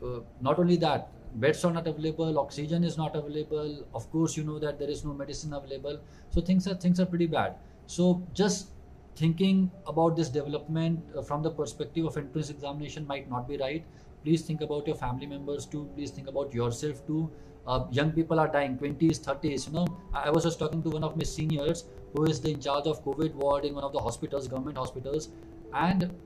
uh not only that beds are not available oxygen is not available of course you know that there is no medicine available so things are things are pretty bad so just thinking about this development uh, from the perspective of entrance examination might not be right please think about your family members too please think about yourself too uh, young people are dying 20s 30s you know I, I was just talking to one of my seniors who is the in charge of covid ward in one of the hospitals government hospitals and